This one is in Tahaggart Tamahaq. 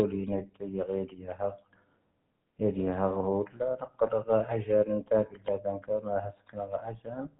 ⵜⵉⵢⴰⴷ ⵢⴰⴷ ⵢⴰⴷ ⵢⴰⴷ ⴰⴳⴳ. ⵢⴰⴷ ⵢⴰⴷ ⵀⴻⵔⵀⴰⵔⵓⵍ ⵍⴰ. ⵍ ⵏⴰvⵉⴳⵇⵉⵏ ⵏⵜⵉⴽⴰ. ⴻⵎⴰⴽ ⵙⵉ ⵉⵔⵎⴰ. ⵎⴳⵢⴻ ⵎⴳⴰ ⵎⴳⴰ ⴰⵏⴰⴱⴰ ⵍⵉ ⵜⵉⵢⴳⵢⴻ ⵜⵜⵏ. ⵙⴱⵔⵉ ⴳⵡⴰ ⵍⴰⵇⴰⵜ. ⵀⵉⴽ ⵙⵇⴰ ⵜⵜⵏ ⵙⵉⵔ ⵜⴰⵇⴰⵜ. ⵇⴰⵍⴰⴳⵉⵏ, ⵉⵏ ⵏⵉⴷⵊⴻⴽⵏⴰ ⴳⵀⴰ ⴱⵔⴰⵣⵉⵏ. ⵜⵜoⴽ ⴱⴰⴳⵓⵙⵍ ⴼⵉⴽⵢⴰ ⵜⵜⴰⵣⵣⴻ. ⵍⴰcⵀoⴷⵔⴰ. ⴷⵀⴰ ⵜⵉⵢⴳⵢⴻ ⵜⵜⵉⵍⵏⴰ ⵇⴰⵜⴰ. ⵀⵉⴽ ⵙⵇⴰ ⵜⵜⴰ